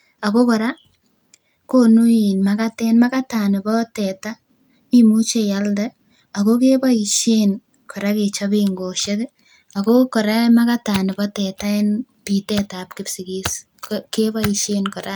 ak ko kora konu iin makatet, makatani bo teta imuche ialde ak ko keboishen kora kechoben kwoshek ak ko kora makatani boo teta en bitetab kipsigis keboishen kora